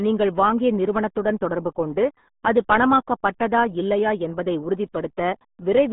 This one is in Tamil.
நீங்கள் வாங்கிய நிறுவனத்துடன் தொடர்பு கொண்டு, அது பணமாக்கப்பட்டதா இல்லையா என்பதை உறுதிப்படுத்த விரைவில்